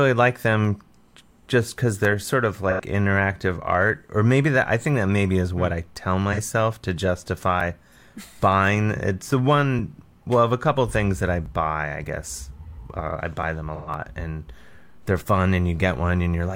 like them just because they're sort of like interactive art, or maybe that I think that maybe is what mm. I tell myself to justify buying. It's the one, well, of a couple things that I buy, I guess. Uh, I buy them a lot and they're fun, and you get one and you're like,